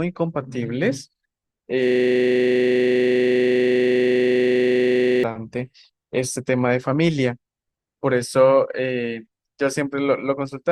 muy compatibles. eh, importante este tema de familia. Por eso eh, yo siempre lo, lo consultaba